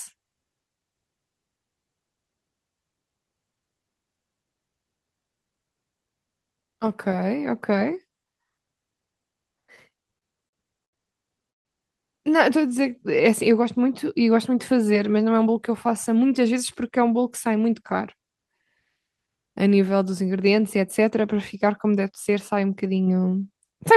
Ok, ok. Não, eu estou a dizer que é assim, eu gosto muito e gosto muito de fazer, mas não é um bolo que eu faça muitas vezes porque é um bolo que sai muito caro a nível dos ingredientes e etc. Para ficar como deve ser, sai um bocadinho. Sai